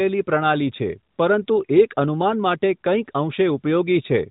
ભરેલી પ્રણાલી છે, પરંતુ એક અનુમાન માટે કંઈક અંશે ઉપયોગી છે.